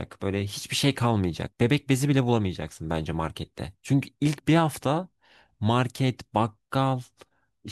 Böyle hiçbir şey kalmayacak. Bebek bezi bile bulamayacaksın bence markette. Çünkü ilk bir hafta market, bakkal,